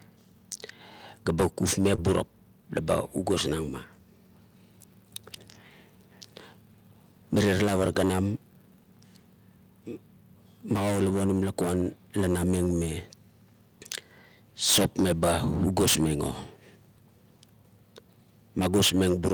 ga ba kupkafmeng burap la ba ugosmeng ma, merie ra lap ganam magaulap onim lakuan la nameng me sop laba agosmeng o, magoameng burap,